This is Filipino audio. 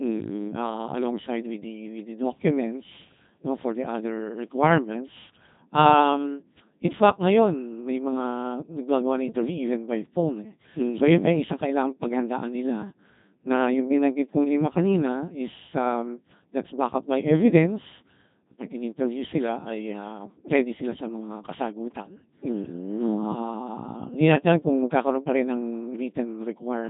mm-hmm. uh, ah, alongside with the with the documents no for the other requirements um in fact ngayon may mga naggagawa ng interview even by phone eh. mm-hmm. so yun pa yung isang kailangan paghandaan nila na yung binanggit kong lima kanina is um, that's backed up by evidence pag in-interview sila ay uh, ready sila sa mga kasagutan Mm-hmm. No, uh, hindi natin alam kung magkakaroon pa rin ng written requirements,